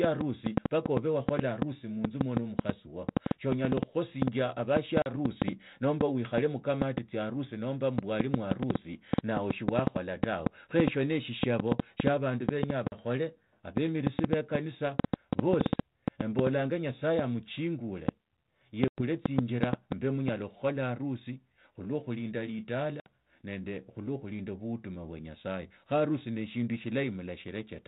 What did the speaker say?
harusi, mpala oba wakhola harusi munzu mwo no mukhasi wa sonyala khukhusinja bashiarusi nomba pikhali mukamati tsia harusi nomba mbwali wa harusi, nawe shiwakhola tawe. Kho ishio na shisheba shia abandu banyaa bakhole, abaemilisi be kanisa bosi, embolanya nyasaye omuchingule yeekule tsinjila, mba munyala khukhola harusi, khulwa khulinda litala nande khulwa khulindi buuduma bwa nyasaye, kho harusi nishindu shilahi mulashileche